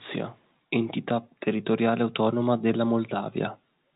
entità territoriale autonoma della Moldavia.